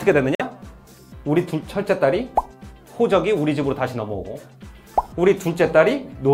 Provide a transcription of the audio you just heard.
어떻게 되느냐? 우리 둘, 첫째 딸이 호적이 우리 집으로 다시 넘어오고 우리 둘째 딸이